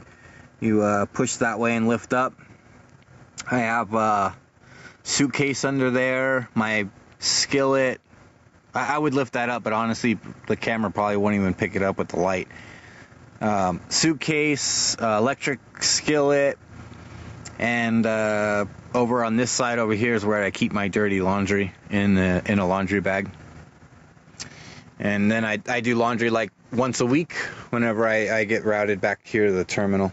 You uh, push that way and lift up. I have a suitcase under there, my skillet. I, I would lift that up, but honestly, the camera probably won't even pick it up with the light. Um, suitcase, uh, electric skillet, and uh, over on this side over here is where I keep my dirty laundry in the in a laundry bag. And then I, I do laundry like once a week whenever I, I get routed back here to the terminal.